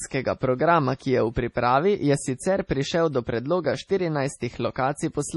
programa, ki je v pripravi, je sicer prišel do predloga štirinajstih lokacij po